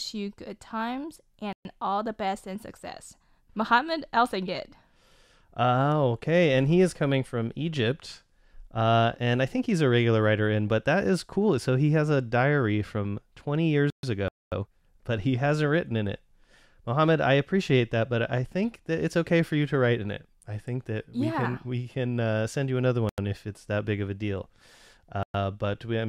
you good times and all the best and success. Mohammed El Sayed. Ah, uh, okay. And he is coming from Egypt. Uh, and I think he's a regular writer in, but that is cool. So he has a diary from 20 years ago, but he hasn't written in it. Mohammed, I appreciate that, but I think that it's okay for you to write in it. I think that yeah. we can we can uh, send you another one if it's that big of a deal. Uh, but we, I'm